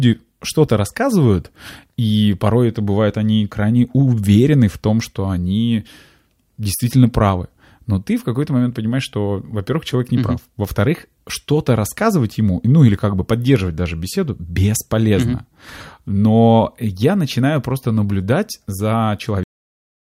люди что-то рассказывают, и порой это бывает, они крайне уверены в том, что они действительно правы. Но ты в какой-то момент понимаешь, что, во-первых, человек не прав. Во-вторых, что-то рассказывать ему, ну или как бы поддерживать даже беседу, бесполезно. Mm-hmm. Но я начинаю просто наблюдать за человеком,